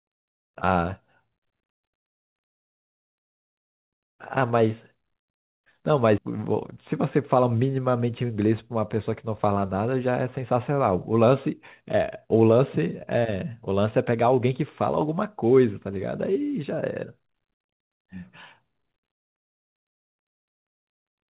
Ah, ah, mas. Não, mas bom, Se você fala minimamente inglês para uma pessoa que não fala nada, já é sensacional. O lance é, o lance é, o lance é pegar alguém que fala alguma coisa, tá ligado? Aí já era.